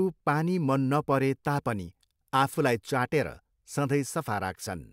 पानी मन नपरे तापनि, आफूलाई चाटेर सधैँ सफा राख्छन्।